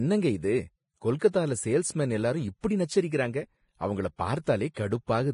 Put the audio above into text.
என்னங்க இது! கொல்கத்தால சேல்ஸ்மென் எல்லாரும் இப்படி நச்சரிக்கறாங்க, அவங்கள பார்த்தாலே கடுப்பாகுது.